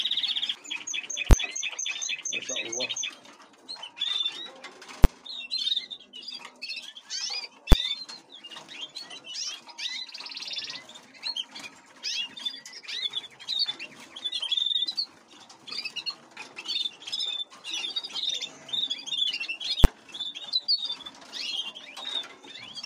ما شاء الله